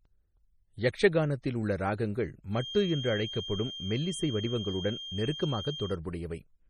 யக்ஷகானத்தில் உள்ள ராகங்கள் மட்டு என்று அழைக்கப்படும் மெல்லிசை வடிவங்களுடன் நெருக்கமாக தொடர்புடையவை.